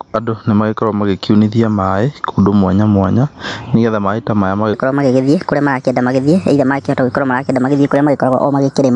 Andũ nĩ magĩkoragwo magĩkiunithia maaĩ kũndũ mwanya mwanya, nĩgetha maaĩ ta maya magĩkorwo magĩgĩthiĩ kũria marakĩenda magĩthiĩ either magĩkĩhote gũgĩkorwo marakĩenda magĩthiĩ kũrĩa magĩkoragwo o magĩkĩrĩma,